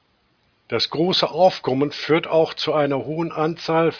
Das große Aufkommen führt auch zu einer hohen Anzahl